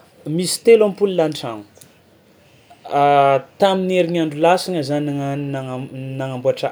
Misy telo ampola an-tragno, tamin'ny herignandro lasa igny za nagnano nagna- nagnamboatra